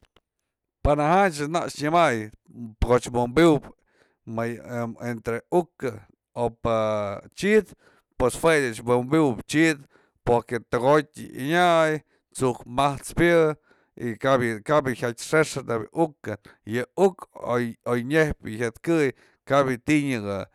Panajanch nak nyëmay koch wi'inpywëp entre uka o pä chid, pues jue ech w'inpywëp chid porque tëko'otyë yë yanyay, t'su'uk majt'spë yë y kaba- kaba yë jiatyë xëxë nebya yë ukä, yë uk oy nyëjpë jiatyë këy kap yë ti'i